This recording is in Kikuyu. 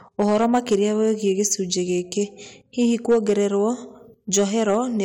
Ũhoro makĩria wĩgiĩ gĩcunjĩ gĩkĩ, hihi kũongererũo njohero nĩ